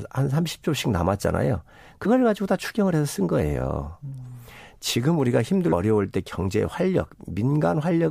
한 30조씩 남았잖아요. 그걸 가지고 다 추경을 해서 쓴 거예요. 음. 지금 우리가 힘들고 어려울 때 경제 의 활력, 민간 활력을